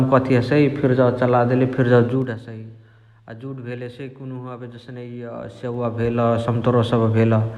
कथी हसइ फिर्जाव चलादेले जुड हसइ । अ जुड भेलेसे कुनुहा जसनेकी एबे स्याउवा भेल, सम्तोरवा सबह भेल